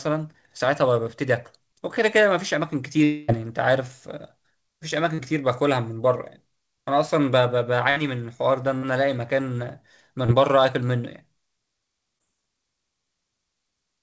مثلا ساعتها ب- ببتدي اكل وكده كده مفيش اماكن كتير يعني انت عارف آه، مفيش اماكن كتير باكلها من بره يعني انا اصلا ب- ب- بعاني من الحوار ده ان انا الاقي مكان من بره اكل منه يعني